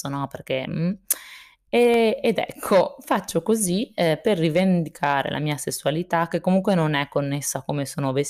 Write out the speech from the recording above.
no? Perché... Mh, mm, e, ed ecco, faccio così eh, per rivendicare la mia sessualità, che comunque non è connessa a come sono